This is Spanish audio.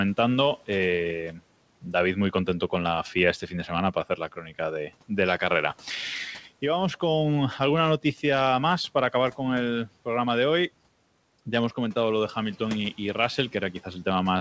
comentando. Eh, David muy contento con la FIA este fin de semana para hacer la crónica de, de la carrera. Y vamos con alguna noticia más para acabar con el programa de hoy. Ya hemos comentado lo de Hamilton y, Russell, que era quizás el tema